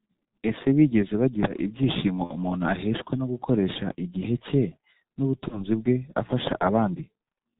ese bigeze bagira ibyishimo umuntu aheshwa no gukoresha igihe cye n ubutunzi bwe afasha abandi